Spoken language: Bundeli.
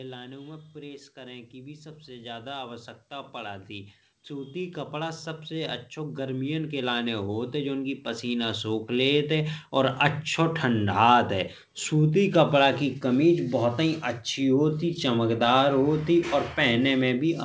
लाने उम्हे प्रेस करें कि भी सबसे ज्यादा फायदा पड़ता है। लेकिन सबसे अच्छा गर्मीयों के लाने गर्म है। जोन की पसीना सोख लेट है और अच्छा थंडत है। सुती कपड़ा की कमीज बहुत अच्छी गर्म है चमत्कार गर्म है। और पहनने में भी